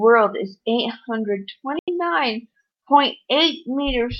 world is eight hundred twenty nine point eight meters